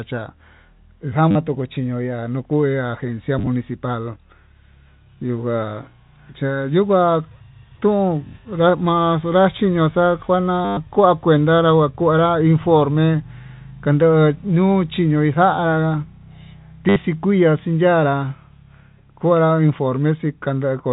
ejama nuu ko chinonaya makuu, kue agencia municipal yuu va'a che yuu va'á, tuun nruma'a maxii yuxiá anjuana kuá cuenta ráva kunrá informe kuenduu chinoi xa'á, ndixii kuii achindará konra informe chikanda